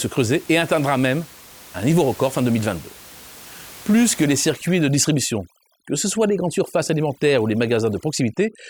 se creuser et atteindra même un niveau record fin 2022. Plus que les circuits de distribution, que ce soit les grandes surfaces alimentaires ou les magasins de proximité,